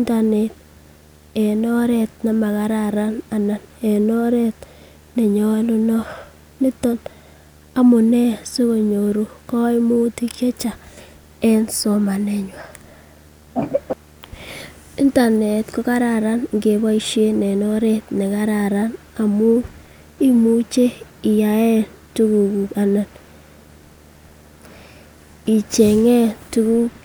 internet en oret nemakararan ana en oret nemanyolunot niton amunee sikonyoru koimutik che chang en somanenywan. internet ko kararan ingeboisien en oret ne kararan amun imuche iyaen tugukuk anan icheng'en tuguk